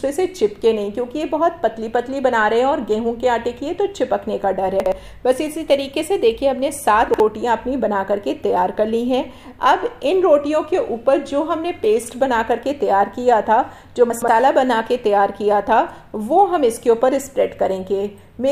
से चिपके नहीं क्योंकि ये बहुत पतली पतली बना रहे हैं और गेहूं के आटे की है तो चिपकने का डर है बस इसी तरीके से देखिए हमने सात रोटियाँ अपनी बना करके तैयार कर ली हैं अब इन रोटियों के ऊपर जो हमने पेस्ट बना करके तैयार किया था जो मसाला बना के तैयार किया था वो हम इसके ऊपर स्प्रेड करेंगे